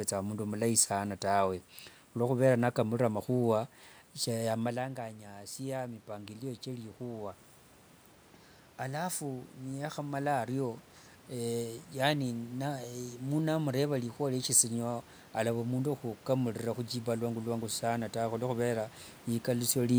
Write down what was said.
savethanga mundu mulai sana tawe. Khuluokhuvera nakamulira makhua shiamalanga anyasia mipangilio chie likhua. Alafu niyakhamala ario, yani nali mundu namureva likhua liesishiro, yalava mundu wokhukamukira khujiba luangu luangu sana tawe, khuluokhuvera likalusia